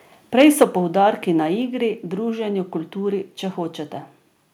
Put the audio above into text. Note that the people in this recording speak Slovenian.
Prej so poudarki na igri, druženju, kulturi, če hočete.